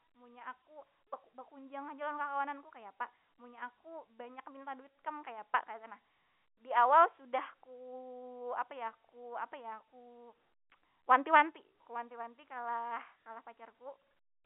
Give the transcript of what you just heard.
munnya aku bekunjang haja lawan kakawananku kayapa? Munnya aku banyak minta duit kam kaya apa, kaytu nah. Di awal sudah ku, apa ya? Apa ya? Ku wanti- wanti, ku wanti- wanti kalah pacarku,